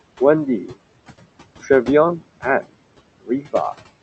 Wendy Trevion and Reva